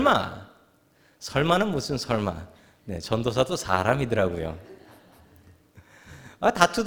설마 설마는 무슨 설마 네 전도사도 사람이더라고요. 아, 다투다